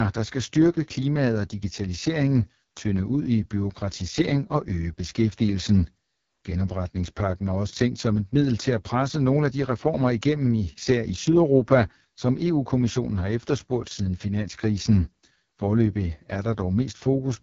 der skal styrke klimaet og digitaliseringen, tynde ud i byråkratisering og øge beskæftigelsen. Genopretningspakken er også tænkt som et middel til at presse nogle af de reformer igennem, især i Sydeuropa, som EU-kommissionen har efterspurgt siden finanskrisen. Forløbig er der dog mest fokus